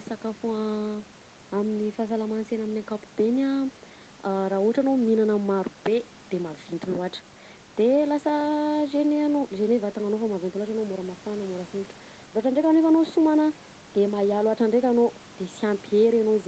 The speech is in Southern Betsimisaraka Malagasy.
sakafo a amin'ny fahasalamana ansena aminy ankapobeny a raha ohatra anao mihinana maro be de mavinty laotra de lasa gèné anao gène vatananao fa maventy laotra anao mora mafana mora sempotra nefa ndreka anao sy homana de mahia laotra dreky anao di sy ampy hery anao